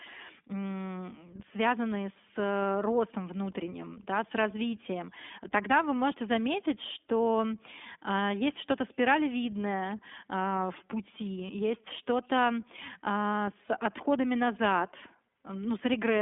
связанные с э, ростом внутренним, да, с развитием, тогда вы можете заметить, что э, есть что-то спиралевидное э, в пути, есть что-то с отходами назад, ну, с регрессом,